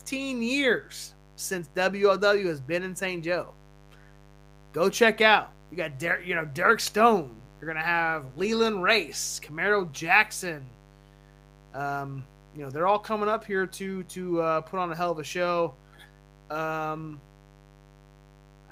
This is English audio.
15 years since WLW has been in St. Joe. Go check out. You got Derek, you know, Derek Stone. You're gonna have Leland Race, Camaro Jackson. Um, you know, they're all coming up here to to uh, put on a hell of a show. Um, I